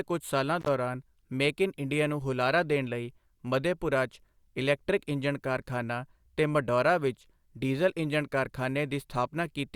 ਕੁਝ ਸਾਲਾਂ ਦੌਰਾਨ ਮੇਕ ਇਨ ਇੰਡੀਆ ਨੂੰ ਹੁਲਾਰਾ ਦੇਣ ਲਈ ਮਧੇਪੁਰਾ 'ਚ ਇਲੈਕਟ੍ਰਿਕ ਇੰਜਣ ਕਾਰਖਾਨਾ ਤੇ ਮਢੌਰਾ ਵਿੱਚ ਡੀਜ਼ਲ ਇੰਜਣ ਕਾਰਖਾਨੇ ਦੀ ਸਥਾਪਨਾ ਕੀਤੀ